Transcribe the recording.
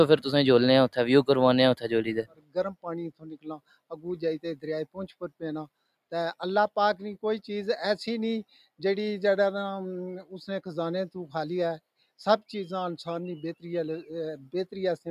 फिर तुसें झोलने उत्थे व्यू करवाने उत्थे झोली दे गर्म पानी उत्थों निकलना अगू जाई ते दरिया पुंछ पर पेना ते अल्लाह पाक नी कोई चीज ऐसी नहीं जड़ी जड़ा ना उसने खजाने तू खाली है सब चीज़ा इंसानी बेहतरी बेहतरी असें